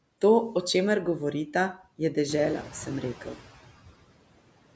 To, o čemer govorita, je dežela, sem rekel.